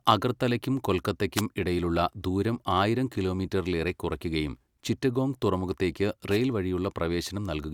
അഗർത്തലയ്ക്കും കൊൽക്കത്തയ്ക്കും ഇടയിലുള്ള ദൂരം ആയിരം കിലോമീറ്ററിലേറെ കുറയ്ക്കുകയും ചിറ്റഗോങ് തുറമുഖത്തേക്ക് റെയിൽ വഴിയുള്ള പ്രവേശനം നൽകുകയും